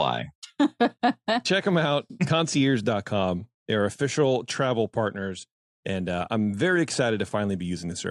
Y. check them out, concierge.com. They're official travel partners. And uh, I'm very excited to finally be using the